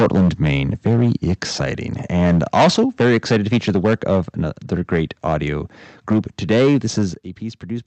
Portland, Maine. Very exciting. And also very excited to feature the work of another great audio Group today. This is a piece produced